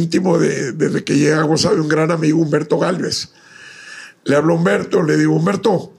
íntimo de, desde que llega a Guasave, un gran amigo, Humberto Galvez. Le hablo a Humberto, le digo, Humberto,